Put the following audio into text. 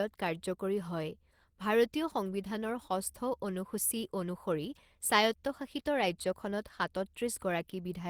কাৰ্যকৰী হয়, ভাৰতীয় সংবিধানৰ ষষ্ঠ অনুসূচী অনুসৰি স্বায়ত্তশাসিত ৰাজ্যখনত সাতত্ৰিছ গৰাকী বিধায়ক